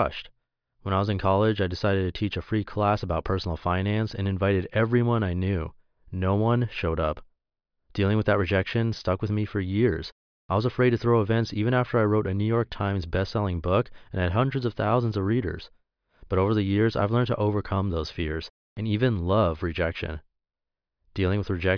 crushed. When I was in college, I decided to teach a free class about personal finance and invited everyone I knew. No one showed up. Dealing with that rejection stuck with me for years. I was afraid to throw events even after I wrote a New York Times best-selling book and had hundreds of thousands of readers. But over the years, I've learned to overcome those fears and even love rejection. Dealing with